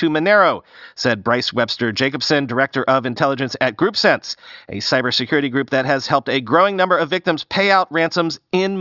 to Monero, said Bryce Webster Jacobson, director of intelligence at GroupSense, a cybersecurity group that has helped a growing number of victims pay out ransoms in